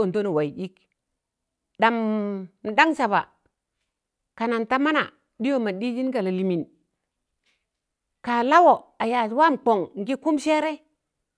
ọndọnọ waịz ịk, ɗam n daṇ saba ka nan ta mana ɗịyọm man ɗịzịn ga lalịmịịn, ka lawọ a yaz wam kọn n'gị kụm sẹẹrẹị,